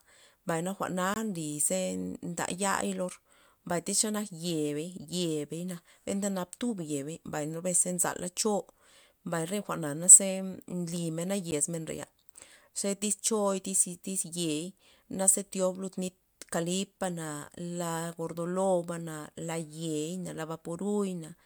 mbay jwa'na nly ze ndayay lor, mbay tyz xenak yebey- yebey na anta naptur yebey mbay nzo beza nzala cho mbay re jwa'naze nly mena yez men re ya xe tyz choy tyz- tyz yei naze thiob lud nit kalipa na la gordoloba la layeina la baporuyna